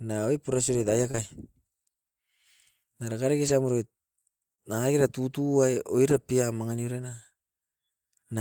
nanga pep pura siotai akai na rakadiki osa puroit nangakera tutu ai oira pian manginip uruain na.